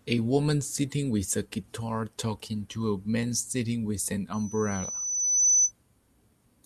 A woman sitting with a guitar talking to a man sitting with an umbrella.